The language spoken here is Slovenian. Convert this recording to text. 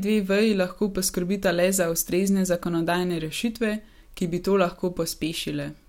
dve veji lahko poskrbita le za ustrezne zakonodajne rešitve, ki bi to lahko pospešile.